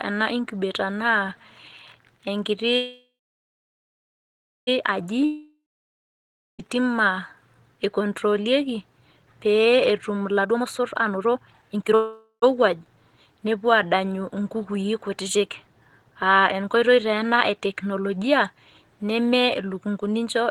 ena incubator naa enkiti aji ositima eikontrolieki pee etum laduo mossor aanoto enkirowuaj nepuoaadanyu inkukui kutitik [aa] enkoitoi teena e teknolojia neme ilukunguni incho